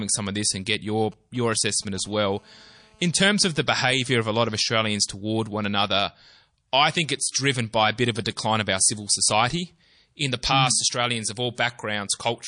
some of this and get your your assessment as well. In terms of the behaviour of a lot of Australians toward one another, I think it's driven by a bit of a decline of our civil society in the past, mm. Australians of all backgrounds, cultural,